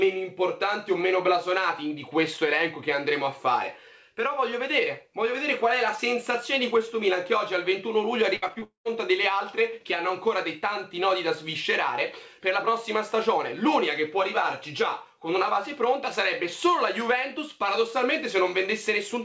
meno importanti o meno blasonati di questo elenco che andremo a fare. Però voglio vedere, voglio vedere qual è la sensazione di questo Milan che oggi al 21 luglio arriva più pronta delle altre che hanno ancora dei tanti nodi da sviscerare per la prossima stagione. L'unica che può arrivarci già con una base pronta sarebbe solo la Juventus, paradossalmente se non vendesse nessun